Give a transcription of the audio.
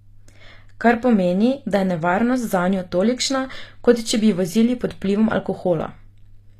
Kar pomeni, da je nevarnost zanjo tolikšna, kot če bi vozili pod vplivom alkohola.